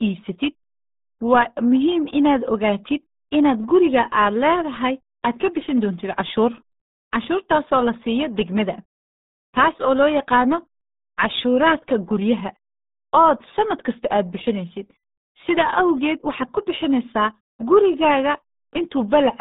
iibsatid waa muhiim inaad ogaatid inaad guriga aad leedahay aad ka bixin doontid cashuur cashuurtaasoo la siiyo degmada taas oo loo yaqaano cashuuraadka guryaha ood sannad kasta aad bixinaysid sidaa awgeed waxaad ku bixinaysaa gurigaaga intuu balaca